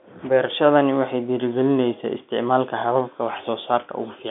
Beerashadani waxay dhiirigelinaysaa isticmaalka hababka wax soo saarka ugu